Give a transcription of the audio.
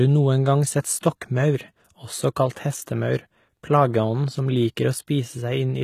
du noen gang sett stokkmaur, også kalt hestemaur, plageånden som liker å spise seg inn